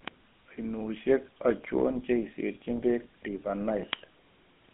Oinoshek achon cheiserchin peek River Nile?